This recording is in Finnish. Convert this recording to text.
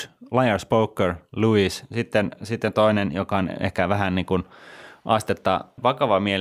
Liar's Poker, Louis, sitten, sitten toinen, joka on ehkä vähän niin kuin astetta vakavamielisempi,